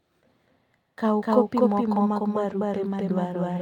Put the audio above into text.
Kaw kopi moko mag barupe madwarore.